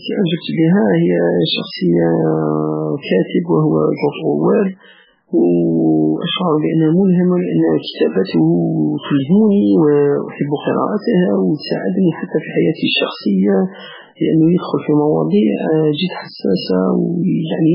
التي اعجبت بها هي شخصية كاتب وهو جورج اوروال واشعر منها ملهمة لان كتاباته تلهمني واحب قراءتها وتساعدني حتى في حياتي الشخصية لانو يدخل في موضيع جد حساسة ويعني